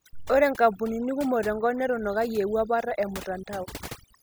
Ore nkapunini kumok tenkop netunukayie ewuapata e mutandao.